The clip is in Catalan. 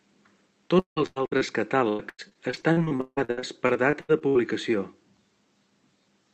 Tots els altres catàlegs estan numerades per data de publicació.